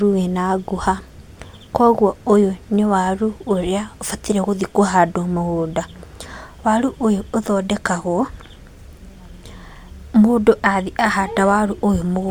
wĩna ngũha, kwoguo ũyũ nĩ waru ũrĩa ũbataire gũthikwo handũ mũgũnda. Waru ũyũ ũthondekagwo mũndu athiĩ ahanda waru ũyũ